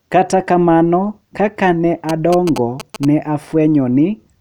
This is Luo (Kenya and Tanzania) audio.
Kata kamano, kaka ne adongo, ne afwenyo ni .